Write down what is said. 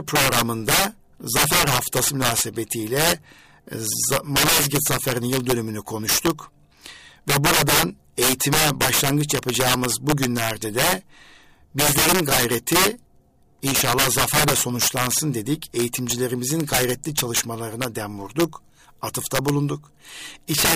programında Zafer Haftası münasebetiyle e, Malazgirt Zaferi'nin yıl dönümünü konuştuk. Ve buradan eğitime başlangıç yapacağımız bu günlerde de bizlerin gayreti inşallah zaferle sonuçlansın dedik. Eğitimcilerimizin gayretli çalışmalarına dem vurduk atıfta bulunduk. İçerisinde